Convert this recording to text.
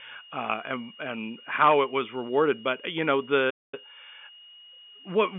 uh and and how it was rewarded, but you know, the what